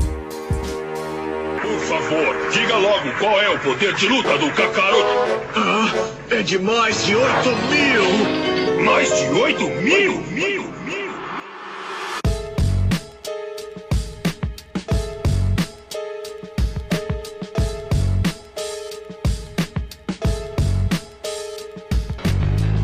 Diga logo, qual é o poder de luta do Kakaroto? Ah, é de mais de 8 mil! Mais de 8 mil? 8 mil?